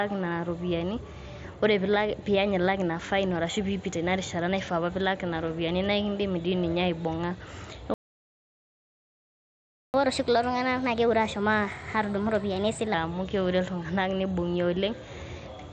nena ropiyiani ore piany ilak ina fine ashu piipita ina rishata naifaa apa pilak nena ropiyiani naa ekidimi dii ninye aibunga. niaku ore oshi kulo tunganak naa keure ashuom atudumu iropiyiani esile amu keure iltunganak nibungi oleng